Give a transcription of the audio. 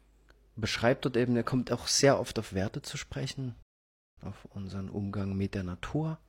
beschreibt dort eben, er kommt auch sehr oft auf Werte zu sprechen, auf unseren Umgang mit der Natur